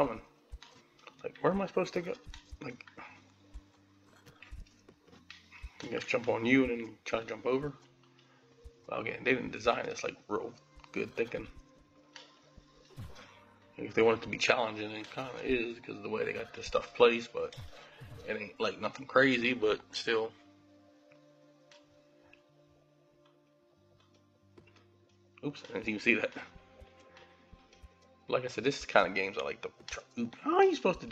coming. Like, where am I supposed to go? Like, I guess jump on you and then try to jump over. Well, again, they didn't design this, like, real good thinking if they want it to be challenging, it kind of is because of the way they got this stuff placed, but it ain't like nothing crazy, but still. Oops, I didn't even see that. Like I said, this is kind of games I like to try. how are you supposed to